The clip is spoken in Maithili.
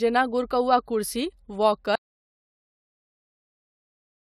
जेना गुरकौआ कुर्सी, वॉकर अछि।